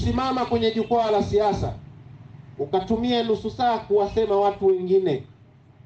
Ukisimama kwenye jukwaa la siasa ukatumia nusu saa kuwasema watu wengine,